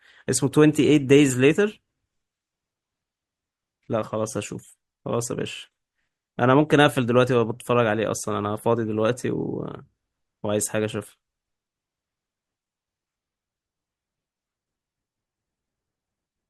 اسمه 28 days later لا خلاص هشوف خلاص يا باشا انا ممكن اقفل دلوقتي وبتفرج عليه اصلا انا فاضي دلوقتي و... وعايز حاجه اشوفها